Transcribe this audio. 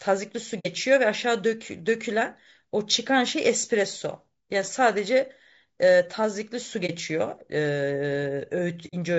tazikli su geçiyor ve aşağı dök, dökülen o çıkan şey espresso. Yani sadece e, tazikli su geçiyor e, öğüt, ince